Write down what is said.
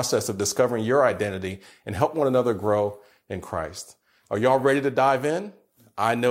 process of discovering your identity and help one another grow in Christ. Are y'all ready to dive in? I know